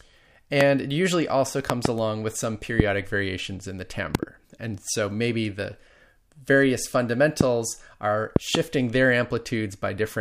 And it usually also comes along with some periodic variations in the timbre. And so maybe the various fundamentals are shifting their amplitudes by different